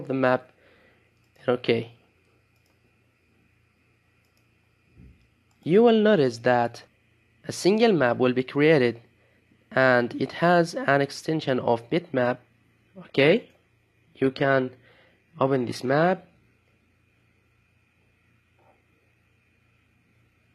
of the map and OK. you will notice that a single map will be created and it has an extension of bitmap okay you can open this map